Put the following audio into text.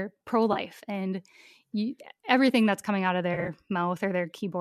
pro life and you, everything that's coming out of their mouth or their keyboard,